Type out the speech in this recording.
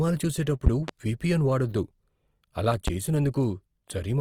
చూసేటప్పుడు విపిఎన్ వాడొద్దు. అలా చేసినందుకు జరిమానా